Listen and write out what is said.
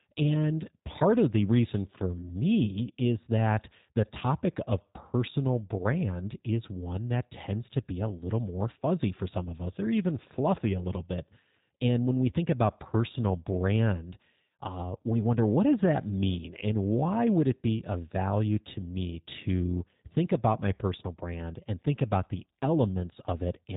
And part of the reason for me is that the topic of personal brand is one that tends to be a little more fuzzy for some of us, or even fluffy a little bit. And when we think about personal brand, uh, we wonder what does that mean and why would it be of value to me to think about my personal brand and think about the elements of it and